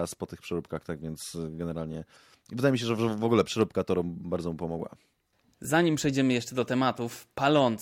po tych przeróbkach, tak więc generalnie wydaje mi się, że w ogóle przeróbka to bardzo mu pomogła. Zanim przejdziemy jeszcze do tematów palących,